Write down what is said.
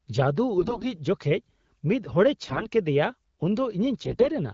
ᱡᱟᱫᱩ ᱩᱫᱩᱜᱤᱡ ᱡᱚᱠᱷᱮᱡ ᱢᱤᱫ ᱦᱚᱲᱮ ᱪᱷᱟᱱ ᱠᱮᱫᱮᱭᱟ ᱩᱱ ᱫᱚ ᱤᱧᱤᱧ ᱪᱮᱴᱮᱨ ᱮᱱᱟ